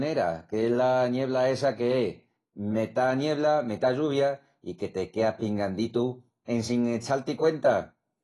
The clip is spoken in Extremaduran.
pontonera, que es la niebla essa que es metá niebla, metá lluvia, i que te queas pinganditu en sin echal-ti cuenta.